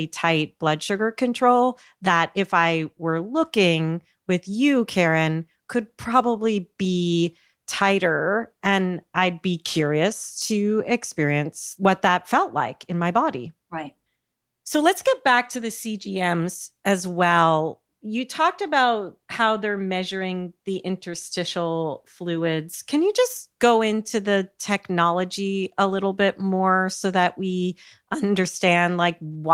tight blood sugar control that if I were looking with you, Karen, could probably be tighter and I'd be curious to experience what that felt like in my body. Right. So let's get back to the CGMs as well you talked about how they're measuring the interstitial fluids. Can you just go into the technology a little bit more so that we understand like